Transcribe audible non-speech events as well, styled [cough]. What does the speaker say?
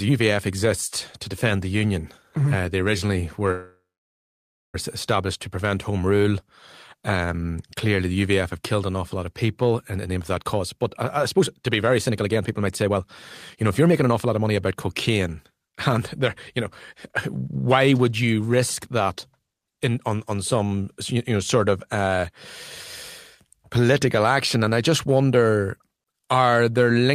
the UVF, exists to defend the Union. Mm-hmm. Uh, they originally were established to prevent Home Rule um, clearly, the UVF have killed an awful lot of people in, in the name of that cause. But I, I, suppose, to be very cynical again, people might say, well, you know, if you're making an awful lot of money about cocaine, [laughs] and there, you know, why would you risk that in on on some you know sort of uh, political action? And I just wonder. Are there